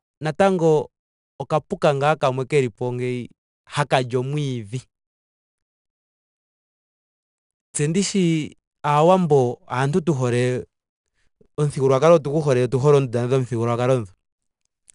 natango okapuka ngaa kamwe kelipo ngeyi haka li omwiidhi. Tse ndishi aawambo aantu tu hole. omuthigululwakalo otugu hole. otu hole oondunda dhomuthigululwakalo dho